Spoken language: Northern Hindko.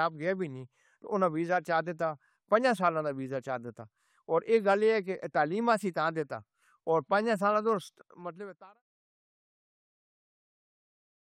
نال ایہ وی نہیں تاں انہاں نوں ویزا چاہیدا سی۔ پنج سال دا ویزا چاہیدا سی تے اک گَرل ہے کہ تعلیم اصلی تانڈے سی تے پنج سال تاں مطلب تارا وی نہ لگا پاسپورٹ تے تے بچا جیا